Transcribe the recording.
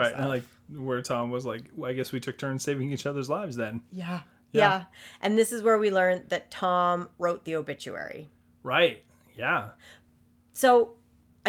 herself. Right, and like where Tom was like, well, "I guess we took turns saving each other's lives then." Yeah. yeah, yeah, and this is where we learned that Tom wrote the obituary. Right. Yeah. So,